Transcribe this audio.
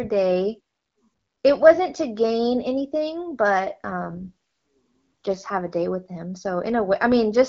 a day. It wasn't to gain anything, but um, just have a day with him. So in a way, I mean, just